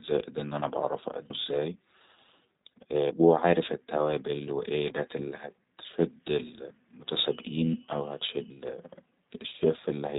زائد أنني أعرف أقدمه ازاي واعرف التوابل واعرف ايه هي الحاجات الي تشد المتسابءين أو تشد الشف اللي